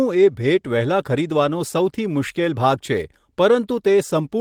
એ ભેટ વહેલા ખરીદવાનો સૌથી મુશ્કેલ ભાગ છે, પરંતુ તે